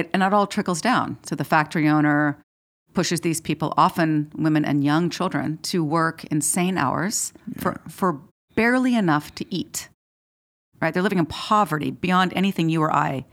and it all trickles down. So the factory owner pushes these people, often women and young children, to work insane hours yeah. for, for barely enough to eat. Right? They're living in poverty beyond anything you or I